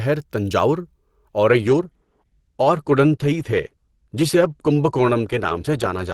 شہر تنجاور، اورئیور اور کڈنتھئی تھے جسے اب کمبکونم کے نام سے جانا